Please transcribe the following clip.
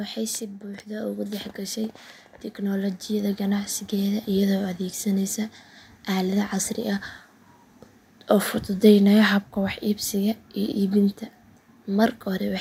waxay si buuxda ugu dhexgashay tiknoolajiyada ganacsigeeda iyadoo adeegsanaysa aalado casri ah oo fududeynaya habka wax iibsiga iyo iibinta. Marka hore